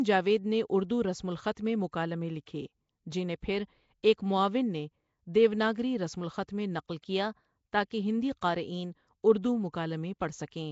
جاوید نے اردو رسم الخط میں مکالمے لکھے، جنہیں پھر ایک معاون نے دیوناگری رسم الخط میں نقل کیا تاکہ ہندی قارئین اردو مکالمے پڑھ سکیں۔